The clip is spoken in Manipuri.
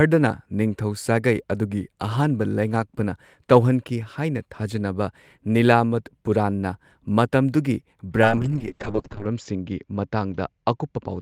ꯅꯤꯡꯊꯧ ꯁꯥꯒꯩ ꯑꯗꯨꯒꯤ ꯑꯍꯥꯟꯕ ꯂꯩꯉꯥꯛꯄꯅ ꯇꯧꯍꯟꯈꯤ ꯍꯥꯏꯅ ꯊꯥꯖꯅꯕ ꯅꯤꯂꯃꯥꯇ ꯄꯨꯔꯥꯟꯅ ꯃꯇꯝꯗꯨꯒꯤ ꯕ꯭ꯔꯥꯍꯃꯟꯒꯤ ꯊꯕꯛ ꯊꯧꯔꯝꯁꯤꯡꯒꯤ ꯃꯇꯥꯡꯗ ꯑꯀꯨꯞꯄ ꯄꯥꯎꯗꯝ